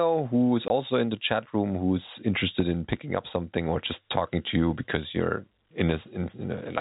know who's also in the chat room who's interested in picking up something or just talking to you because you're in, a, in, in a, like